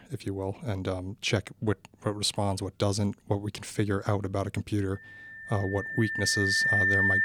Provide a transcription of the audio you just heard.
if you will, and um, check what, what responds, what doesn't, what we can figure out about a computer, what weaknesses there might